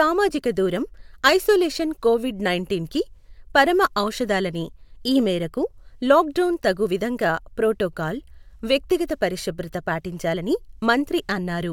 సామజిక దూరం, isolation Covid నైన్టీన్కి పరమఔషధాలని, ఈ మేరకు లాక్ డౌన్ తగు విధంగా ప్రోటోకాల్, వ్యక్తిగత పరిశుభ్రత పాటించాలని మంత్రి అన్నారు.